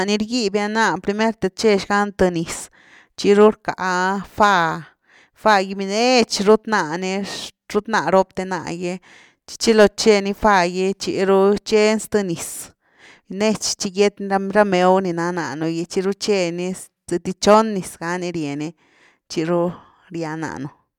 ni rgibia ná, primert’e tche zgani th niz chiru rcka fá, fá gi binietch ruth ná ni ruth ná robthe ná’gy, tchi chiloo tche ni fá gy tchiru tcheni zth niz, biniech gyetni ra mew ni na nanu gy tchiru tcheni zathy chon niz ga ni rie ni tchiru ría nanu.